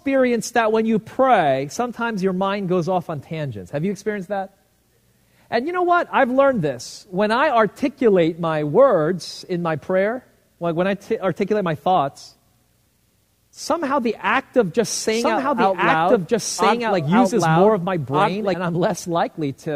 experienced that when you pray, sometimes your mind goes off on tangents. Have you experienced that? And you know what? I've learned this. When I articulate my words in my prayer, like when I t- articulate my thoughts, somehow the act of just saying out, out loud uh, like uses more of my brain and I'm less likely to